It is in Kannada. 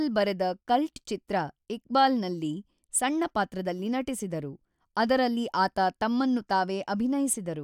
ಬರೆದ ಕಲ್ಟ್ ಚಿತ್ರ ಇಕ್ಬಾಲ್‌ನಲ್ಲಿ ಸಣ್ಣ ಪಾತ್ರದಲ್ಲಿ ನಟಿಸಿದರು, ಅದರಲ್ಲಿ ಆತ ತಮ್ಮನ್ನು ತಾವೇ ಅಭಿನಯಿಸಿದರು.